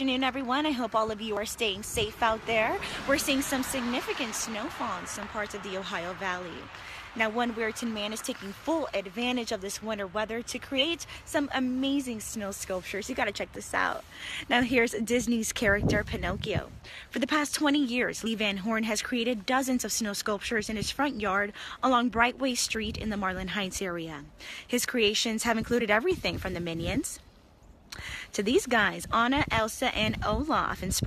afternoon, everyone. I hope all of you are staying safe out there. We're seeing some significant snowfall in some parts of the Ohio Valley. Now, one Weirton man is taking full advantage of this winter weather to create some amazing snow sculptures. You gotta check this out. Now, here's Disney's character Pinocchio. For the past 20 years, Lee Van Horn has created dozens of snow sculptures in his front yard along Brightway Street in the Marland Heights area. His creations have included everything from the Minions, to these guys, Anna, Elsa, and Olaf,